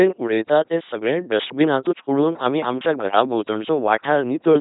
उडयता तें सगळें डस्टबिनांतूच उडोवन आमी आमच्या घराभोंवतणचो वाठार नितळ